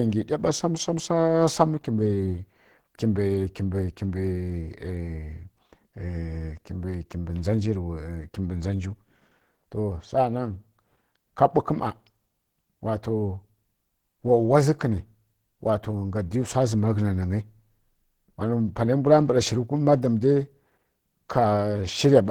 ngi ndiya ɓa sam samu kibə-kibə-kibə kəbə nja nji to sa a nan ka bukə ma wato wa wandʒi kəmi wato nga di suaʒima ghənə naghəi pani baura barra shiri madam dai ka shiriys ɓa